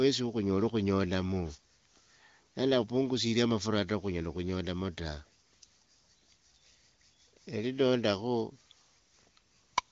fwesi kho khunyole khunyolamu. Nala khupungusire mafura ta khunyela khunyolamu ta. E lilondakho